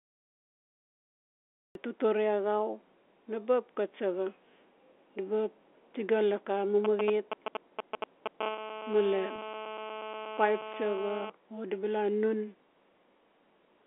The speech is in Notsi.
totore axau naba xap xa tsaxa diba xap tsiga laka mamaxet male paip tsaxa o dibala nun